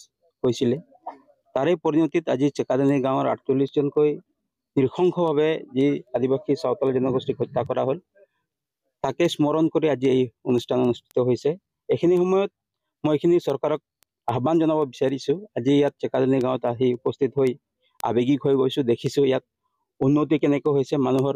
হৈছিলে তাৰে পৰিণতিত আজি চেকাদানি গাঁৱৰ আঠচল্লিছজনকৈ নৃশংসভাৱে যি আদিবাসী চাওতাল জনগোষ্ঠীক হত্যা কৰা হ'ল তাকে স্মৰণ কৰি আজি এই অনুষ্ঠান অনুষ্ঠিত হৈছে এইখিনি সময়ত মই এইখিনি চৰকাৰক আহ্বান জনাব বিচাৰিছোঁ আজি ইয়াত চেকাদানি গাঁৱত আহি উপস্থিত হৈ আৱেগিক হৈ গৈছোঁ দেখিছোঁ ইয়াত উন্নতি কেনেকৈ হৈছে মানুহৰ